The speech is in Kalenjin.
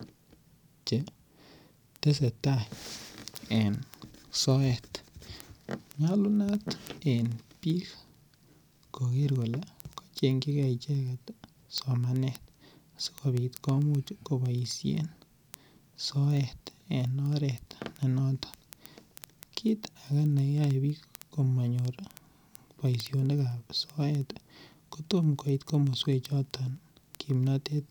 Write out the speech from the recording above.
chetesetaa en soet nyolunot en bik koker kole kochengji gee icheket somanet sikobit komuch koboisien soet en oret nenoton, kit ake neyoe bik komonyor boishonikab soet kotom koit komoswechoton kimnotetab